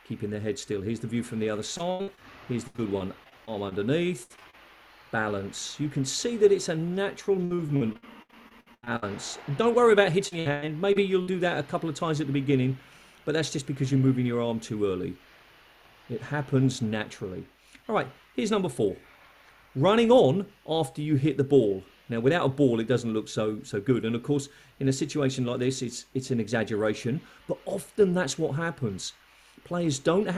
Keeping the head still. Here's the view from the other side. Here's the good one arm underneath, balance. You can see that it's a natural movement, balance. Don't worry about hitting your hand. Maybe you'll do that a couple of times at the beginning, but that's just because you're moving your arm too early. It happens naturally. All right, here's number four. Running on after you hit the ball. Now, without a ball, it doesn't look so so good. And of course, in a situation like this, it's it's an exaggeration. But often that's what happens. Players don't have